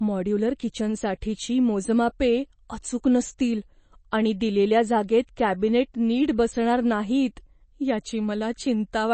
modular किचनसाठीची मोजमापे अचूक नसतील आणि दिलेल्या जागेत कॅबिनेट नीट बसणार नाहीत याची मला चिंता